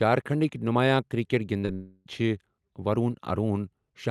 جہاركھنڈٕكۍ نمایا كرِ٘كیٹ گِندن چھِ وروٗن اروٗن